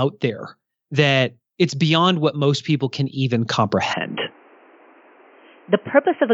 out there that it's beyond what most people can even comprehend. The purpose of a